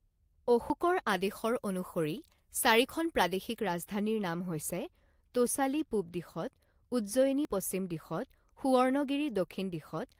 অশোকৰ আদেশৰ অনুসৰি চাৰিখন প্ৰাদেশিক ৰাজধানীৰ নাম হৈছে তোছালি পূব দিশত উজ্জয়িনী পশ্চিম দিশত সুৱৰ্ণগিৰি দক্ষিণ দিশত